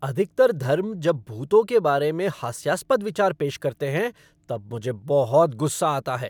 अधिकतर धर्म जब भूतों के बारे में हास्यास्पद विचार पेश करते हैं तब मुझे बहुत गुस्सा आता है।